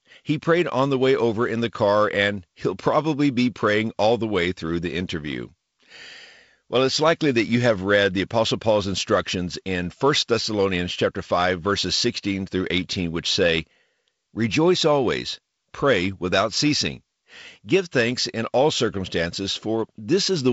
He prayed on the way over in the car, and he'll probably be praying all the way through the interview. Well, it's likely that you have read the Apostle Paul's instructions in 1 Thessalonians chapter 5 verses 16 through 18 which say, "Rejoice always, pray without ceasing. Give thanks in all circumstances, for this is the